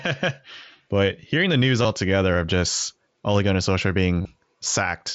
but hearing the news altogether of just Ole Gunnar Solskjaer being sacked,